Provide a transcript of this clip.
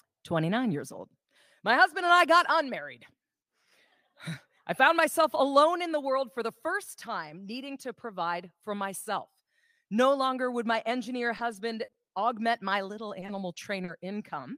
29 years old, my husband and I got unmarried. I found myself alone in the world for the first time, needing to provide for myself. No longer would my engineer husband augment my little animal trainer income.